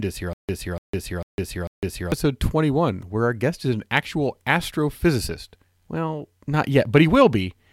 us here on episode 21, where our guest is an actual astrophysicist. Well, not yet, but he will be.